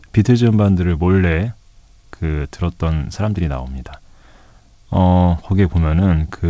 비틀즈 음반들을 몰래 그 들었던 사람들이 나옵니다. 어, 거기에 보면은 그